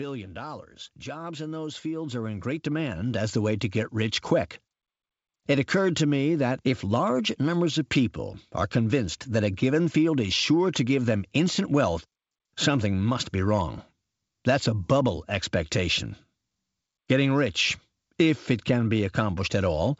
billion dollars, jobs in those fields are in great demand as the way to get rich quick. It occurred to me that if large numbers of people are convinced that a given field is sure to give them instant wealth, something must be wrong. That's a bubble expectation. Getting rich if it can be accomplished at all,